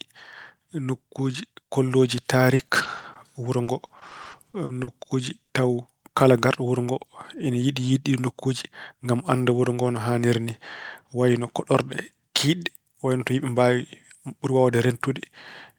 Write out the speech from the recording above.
Nokkuuji kollooji tarik wuro ngo. Nokkuuji tawa kala ngarɗo wuro ngo ina yiɗi yiyde ɗiin nokkuuji ngam annda wuro ngo no haaniri ni, ko wayino koɗorɗe kiiɗɗe, wayino to yimɓe ɓuri waawde rentude,